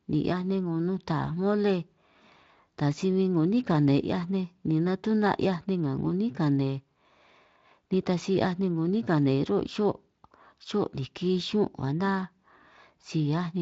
ni 'hiaj nej 'ngo nuta mole, taj si bin 'ngo 'nín kane 'hiaj nej ni natuná 'hiaj nej nga 'nín kane nitaj si 'hiaj nej 'ngo 'nín kane run' xo xo niki xuún', ba ná si 'hiaj ni